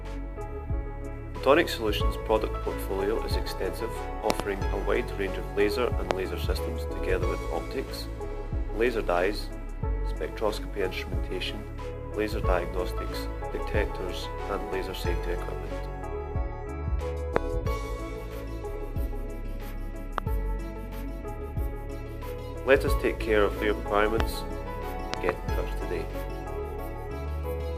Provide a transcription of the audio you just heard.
Photonics Solutions' product portfolio is extensive, offering a wide range of laser and laser systems together with optics, laser dyes, spectroscopy instrumentation, laser diagnostics, detectors and laser safety equipment. Let us take care of your requirements. Get in touch today.